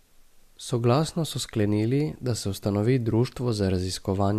Soglasno so sklenili, da se ustanovi društvo za raziskovanje